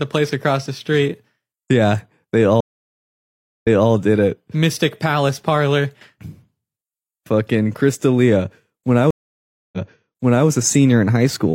the place across the street. Yeah, they all did it. Mystic Palace Parlor. Fucking Chris D'Elia. When I was a senior in high school,